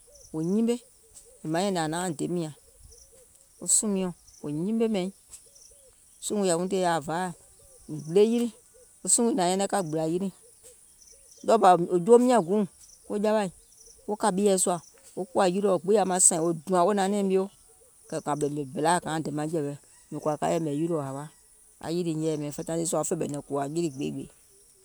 wò nyime, yèè maŋ nyɛ̀nɛ̀ŋ aŋ nauŋ dè miȧŋ, wo suùŋ miɔ̀ŋ wò nyime mɛ̀iŋ, wo suùŋ wii yȧwi tìyèe yaȧ vȧaì, mìŋ gbile yilì, wo suùŋ wii nȧŋ nyɛnɛŋ ka gbìlȧ yilì, ɗɔɔ bȧ wò joo miȧŋ guùŋ ko jawaì, wo kȧ ɓieɛ̀ sùȧ wo kùwȧ yilìɔ wo gbiŋ yaȧ maŋ sɛ̀ìŋ wo dòȧŋ wo hnȧŋ nɛɛŋ mio, kɛ̀ kȧ ɓèmè bèlaaȧ kȧuŋ dè maŋjɛ̀wɛ, mìŋ kɔ̀ȧ ka yɛ̀mɛ̀ yilìɔ hawa, ka hiȧŋ